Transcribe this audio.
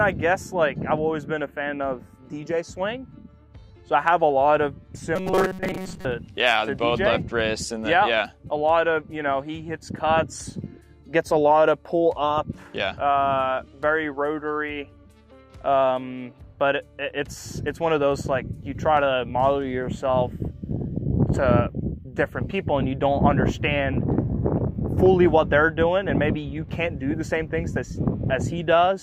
I guess like I've always been a fan of DJ swing. So I have a lot of similar things to Yeah, to both DJ. left wrists and the, yeah, yeah. A lot of, you know, he hits cuts, gets a lot of pull up. Yeah. Uh, very rotary. Um, but it, it's it's one of those like you try to model yourself to different people and you don't understand fully what they're doing and maybe you can't do the same things as, as he does